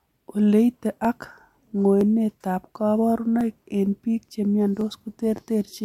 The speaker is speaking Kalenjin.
Oleite ak ng'oenetab koburonoik en biik chemiondos koterterchin.